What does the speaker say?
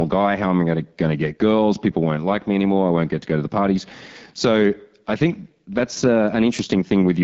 guy how am I going to going to get girls people won't like me anymore I won't get to go to the parties so I think that's uh, an interesting thing with your